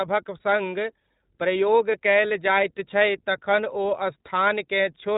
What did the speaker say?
सङ्ग प्रयोग कयल जाइत छै तखन ओ स्थानकेँ